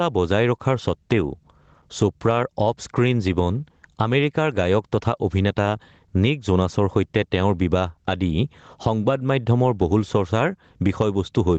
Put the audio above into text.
বজাই ৰখাৰ স্বত্ত্বেও, চোপ্ৰাৰ অফ-স্ক্ৰীণ জীৱন, আমেৰিকাৰ গায়ক তথা অভিনেতা নিক্ জোনাছৰ সৈতে তেওঁৰ বিবাহ আদি, সংবাদ মাধ্যমৰ বহুল চৰ্চাৰ বিষয়বস্তু হৈ